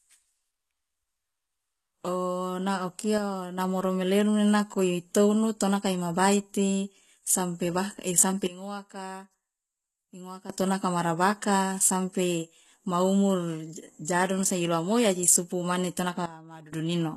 okia namoro meleunu nako itounu tonaka ima baiti sampe ingoaka ingoaka tonaka ma rabaka sampe imaumur jaadono so iloa moi aje isupu mane tonoka ma dudunino.